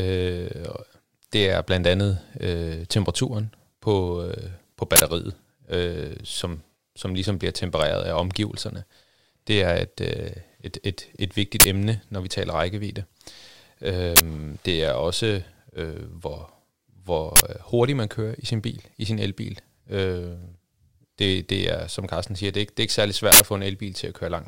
Øh, det er blandt andet øh, temperaturen på, øh, på batteriet, øh, som, som ligesom bliver tempereret af omgivelserne. Det er et, øh, et, et, et vigtigt emne, når vi taler rækkevidde. Øh, det er også, øh, hvor, hvor øh, hurtigt man kører i sin bil, i sin elbil. Øh, det, det er, som Carsten siger, det er, ikke, det er ikke særlig svært at få en elbil til at køre langt,